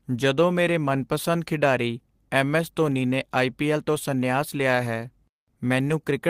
ਜਦੋਂ ਤੋਂ ਮੇਰੇ ਮਨਪਸੰਦ ਖਿਡਾਰੀ ਐੱਮ. ਐੱਸ. ਧੋਨੀ ਨੇ ਆਈ. ਪੀ. ਐੱਲ. ਤੋਂ ਸੰਨਿਆਸ ਲਿਆ ਹੈ, ਮੈਨੂੰ ਕ੍ਰਿਕਟ